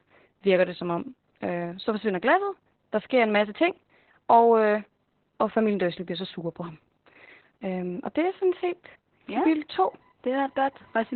virker det som om. Øh, så forsvinder glasset, der sker en masse ting, og, øh, og familien Dørsel bliver så sure på ham. Øhm, og det er sådan set kapitel ja. 2. Det var et godt resumé,